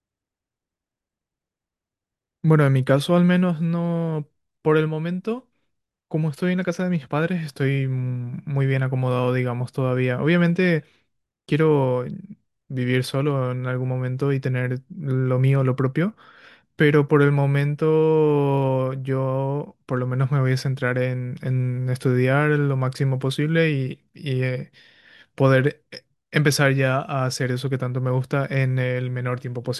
Bueno, en mi caso al menos no por el momento. Como estoy en la casa de mis padres, estoy mm, muy bien acomodado, digamos, todavía. Obviamente... Quiero vivir solo en algún momento y tener lo mío, lo propio, pero por el momento yo por lo menos me voy a centrar en, en estudiar lo máximo posible y, y, eh, poder eh, empezar ya a hacer eso que tanto me gusta en el menor tiempo